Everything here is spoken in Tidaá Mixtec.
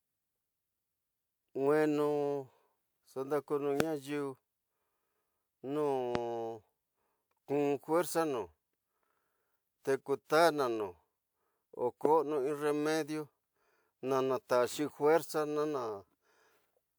nwenu xa ndakunu ña yisu nu ku'n fuerza nu, te katananu, o kwonu nu remedio na nataxi ñuersa nana